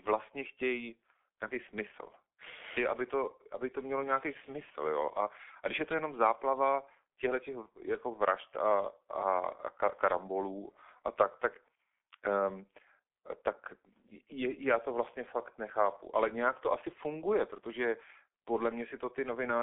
vlastně chtějí nějaký smysl. Chtějí, aby to, aby to mělo nějaký smysl. Jo? A, a když je to jenom záplava těchto těch jako vražd a, a, a karambolů a tak, tak um, tak je, já to vlastně fakt nechápu. Ale nějak to asi funguje, protože podle mě si to ty novináři